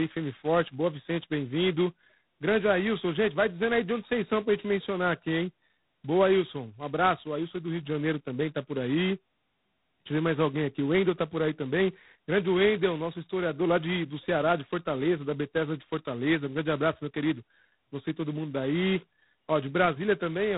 firme forte. Boa, Vicente, bem-vindo. Grande Ailson, gente, vai dizendo aí de onde vocês são pra gente mencionar aqui, hein? Boa, Ailson, um abraço. O Ailson é do Rio de Janeiro também, tá por aí. Deixa eu ver mais alguém aqui. O Wendel tá por aí também. Grande Wendel, nosso historiador lá de, do Ceará, de Fortaleza, da Bethesda de Fortaleza. Um grande abraço, meu querido você e todo mundo daí. Ó, de Brasília também,